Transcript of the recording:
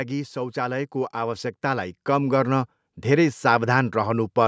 लागि शौचालयको आवश्यकतालाई कम गर्न धेरै सावधान रहनु